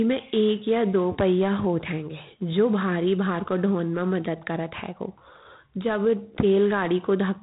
इमे एक या दो पहिया होत होंगे। जो भारी भर को ढोन मा मदद करत हेगो। जब ठेलगाड़ी को धक्का